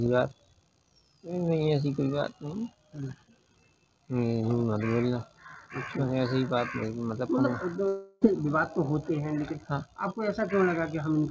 बात नहीं ऐसी कोई बात नहीं हम्म। मत बोलना अच्छा। ऐसी ही बात नहीं मतलब मतलब जैसे विवाद तो होते हैं लेकिन हाँ आपको ऐसा क्यों लगा कि हम